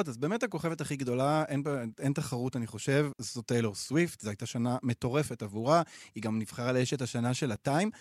אז באמת הכוכבת הכי גדולה, אין, אין תחרות, אני חושב, זו טיילור סוויפט, זו הייתה שנה מטורפת עבורה, היא גם נבחרה לאשת השנה של הטיים.